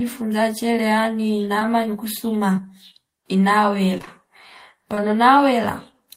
najifunza cherehani inama nikusuna inawela palo nawela